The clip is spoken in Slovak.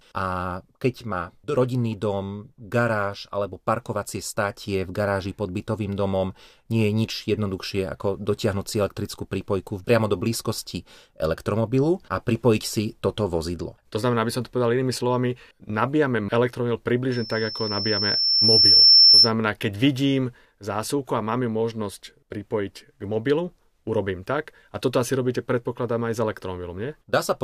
a keď má rodinný dom, garáž alebo parkovacie státie v garáži pod bytovým domom, nie je nič jednoduchšie ako dotiahnuť si elektrickú prípojku priamo do blízkosti elektromobilu a pripojiť si toto vozidlo. To znamená, aby som to povedal inými slovami, nabíjame elektromobil približne tak, ako nabíjame mobil. To znamená, keď vidím zásuvku a mám ju možnosť pripojiť k mobilu, urobím tak. A toto asi robíte, predpokladám, aj s elektromobilom, nie? Dá sa